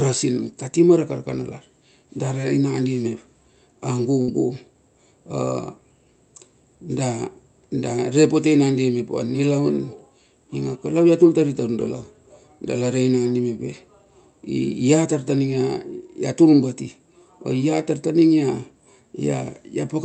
karasin kati ma rakaraka nalar, da rei nandi mep agugu da da repotei nandi mep anilaun ing a kalou ia tul tari taur dala. dala rei nandi mep iat tar taning ia turbati, tar taning ia pakat